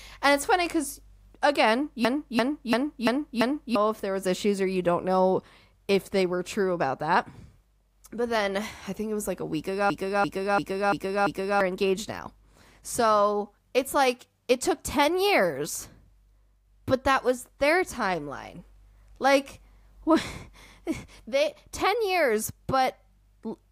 And it's funny because again, you know if there was issues or you don't know if they were true about that. But then I think it was like a week ago, engaged now. So it's like it took 10 years, but that was their timeline. Like, what? they 10 years, but